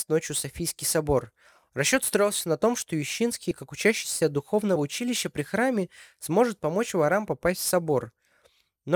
ночью Софийский собор. Расчет строился на том, что Ющинский, как учащийся духовного училища при храме, сможет помочь ворам попасть в собор. Но